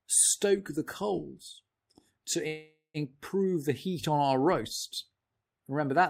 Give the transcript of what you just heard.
stoke the coals to improve the heat on our roast, remember that's